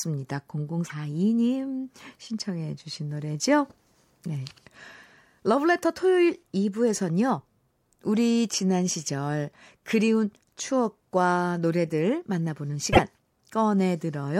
들었습니다. 0042님 신청해 주신 노래죠. 네. Love Letter 토요일 2부에서는요. 우리 지난 시절 그리운 추억과 노래들 만나보는 시간 꺼내 들어요.